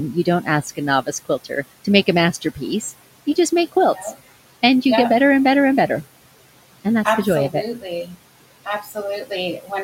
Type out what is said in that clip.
you don't ask a novice quilter to make a masterpiece. You just make quilts yeah. and you yeah. get better and better and better. And that's Absolutely. the joy of it. Absolutely. Absolutely. When